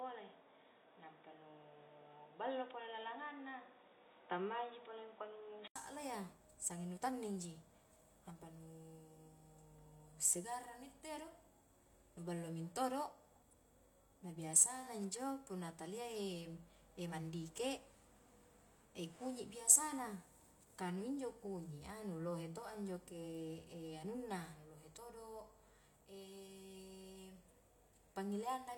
pole, nampa nu ballo pole lalangangna, tammaeji pole nu sa'la iya, sanging nu tanning ji, nampa nu segar a nitte iya do, nu ballo mintodo, na biasana injo, punna talia i e' manddike e' kunyi' biasana, kanu injo kunyi a nu lohe to anjoko anunna, nu lohe todo' pangngileanna